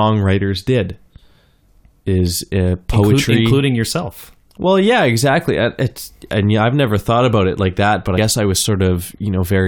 songwriters did is uh, poetry, Inclu- including yourself. Well, yeah, exactly. It's and yeah, I've never thought about it like that, but guess I was sort of you know